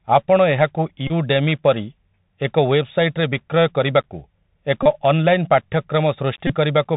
ଆପଣ ଏହାକୁ ୟୁ-ଡେମି ପରି ଏକ ୱେବ୍‌ସାଇଟ୍‌ରେ ବିକ୍ରୟ କରିବାକୁ, ଏକ ଅନଲାଇନ୍‌ ପାଠ୍ୟକ୍ରମ ସୃଷ୍ଟି କରିବାକୁ